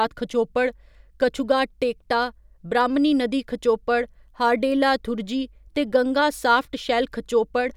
करात खचोपड़, kachuga tecta, Brahmani नदी खचोपड़, हार्डेला थुरजी, ते गंगा साफ्ट शैल्ल खचोपड़,